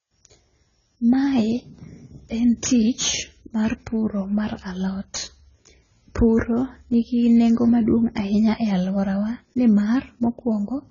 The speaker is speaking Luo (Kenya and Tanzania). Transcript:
Mae en tich mar puro mar alot. Puro nigi nengo maduong' ahinya e alwora wa. Nimar mokwongo